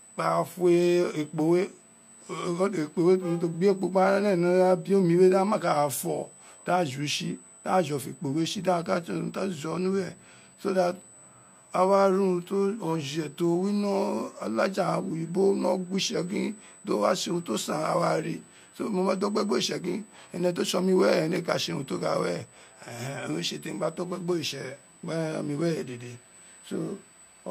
Bo jo ekpo we urun to gba ekpo gba ren ni abiomi we da ma ka re gba ra fo da ren ju tsi da ju ofo ekpo we tsi so that awu ri urun oje to wino ti olaja gha oyibo no gwi tse gin do wa tse urun ti san we awa ri so mo mo do kpe gbo tse gin ene to tse omu were ene ee ka tse urun ti o gha were owoma re tse temi gba ka so